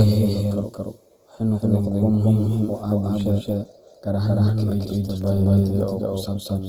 laga heli karo waxay noqdeen kuwo muhiim u ah bulshada, gaar ahaan marka ay jirto baahi degdeg ah oo ku saabsan